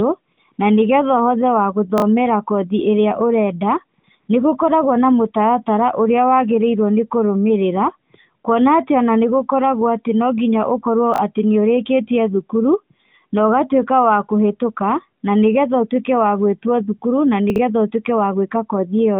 na nĩgethe ũhothe wa gũthomera kothi ĩrĩa ũrenda, nĩgũkoragwo na mũtaratara ũrĩa wagĩrĩirwo nĩ kũrũmĩrĩra, kuona atĩ ona nĩgũkoragwo atĩ nonginya ũkorwo atĩ nĩũrĩkĩtie thukuru, na ũgatuĩka wa kũhetuka, na nĩgetha ũtuĩke wa gwĩtwo thukuru na nĩgetha ũtuĩke wa gwĩka kothi ĩyo